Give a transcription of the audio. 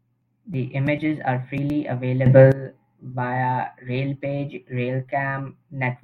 The images are freely available via Railpage Railcam Network.